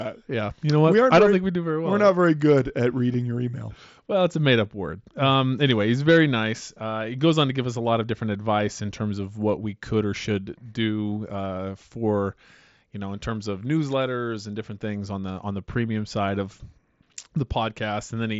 that. Yeah. You know what? We aren't I don't think we do very well. We're not very good at reading your email. Well, it's a made up word. Um, anyway, he's very nice. Uh, he goes on to give us a lot of different advice in terms of what we could or should do uh, for, you know, in terms of newsletters and different things on the on the premium side of the podcast. And then he,